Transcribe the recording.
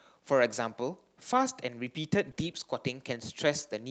for example fast and repeated deep squatting can stress the knee